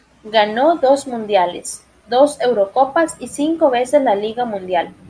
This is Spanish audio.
Ganó dos Mundiales, dos Eurocopas y cinco veces la Liga Mundial.